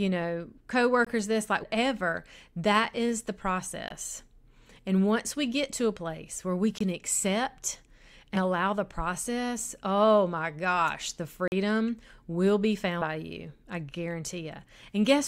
know, coworkers, this, like whatever. That is the process. And once we get to a place where we can accept and allow the process, oh my gosh, the freedom will be found by you. I guarantee you. And guess